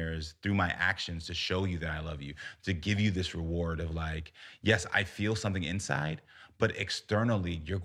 is through my actions to show you that I love you, to give you this reward of like, yes, I feel something inside, but externally, you're